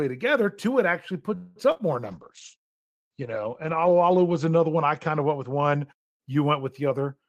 together, it actually puts up more numbers, you know. And Alu Alu was another one. I kind of went with one. You went with the other.